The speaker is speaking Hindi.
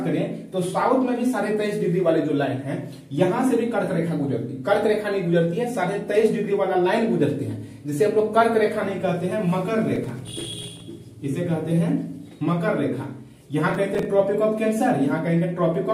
करें तो साउथ में भी साढ़े तेईस डिग्री वाले जो लाइन है यहां से भी कर्क रेखा गुजरती कर्क रेखा नहीं गुजरती है साढ़े तेईस डिग्री वाला लाइन गुजरते हैं जिसे हम लोग कर्क रेखा नहीं कहते हैं मकर रेखा इसे कहते हैं मकर रेखा यहां कहते हैं ट्रॉपिक ऑफ कैंसर यहां कहेंगे ट्रॉपिक